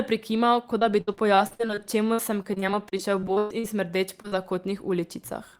prikimal, kot da bi to pojasnilo, čemu sem k njemu prišel bos in smrdeč po zakotnih uličicah.